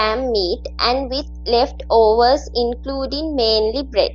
lamb meat and with left overs including mainly bread.